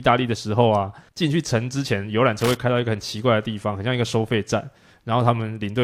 大利的时候啊，进去城之前，游览车会开到一个很奇怪的地方，很像一个收费站。然后他们领队